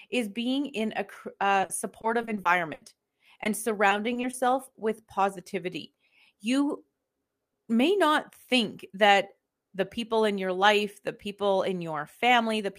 is being in a uh, supportive environment and surrounding yourself with positivity. You may not think that the people in your life, the people in your family, the